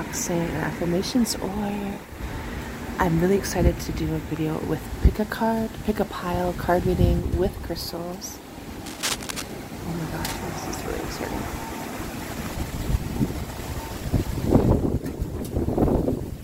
unboxing and affirmations, or I'm really excited to do a video with pick a card, pick a pile card reading with crystals. Oh my gosh, this is really exciting.